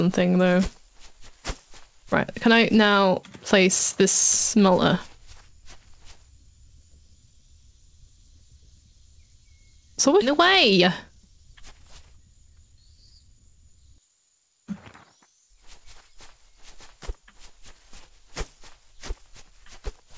something though. Right, can I now place this smelter? It's always the way!